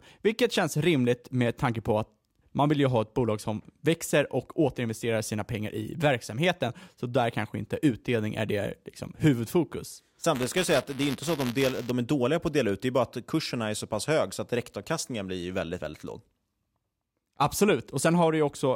Vilket känns rimligt med tanke på att man vill ju ha ett bolag som växer och återinvesterar sina pengar i verksamheten. Så där kanske inte utdelning är det liksom huvudfokus. Samtidigt ska jag säga att det är inte så att de, del, de är dåliga på att dela ut, det är bara att kurserna är så pass hög så att direktavkastningen blir väldigt, väldigt låg. Absolut, och sen har du ju också